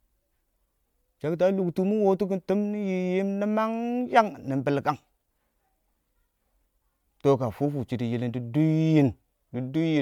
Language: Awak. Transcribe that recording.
shang nɪ bilkang tɔ kə fufu shɪidɛ yɪlɪn dɪ dub yɪn